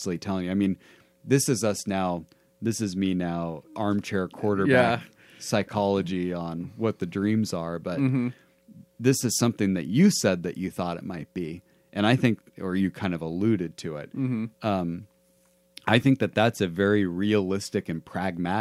telling you. I mean, this is us now. This is me now, armchair quarterback yeah. psychology on what the dreams are. But mm-hmm this is something that you said that you thought it might be, and I think, or you kind of alluded to it. Mm-hmm. Um, I think that that's a very realistic and pragmatic